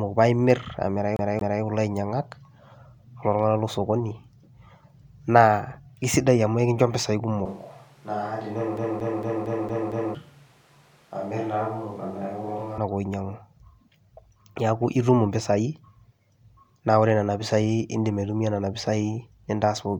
paa imirr amiraki kulo ainyiangak kulo tunganak losokoni, naa aisidai amu ekincho impisai kumok naah tenelo amirr naa ilkumok amiraki kulo tunganak oinyiangu neeku itum impisai naa wore niana pisai iindim aitumia niana pisai nintaas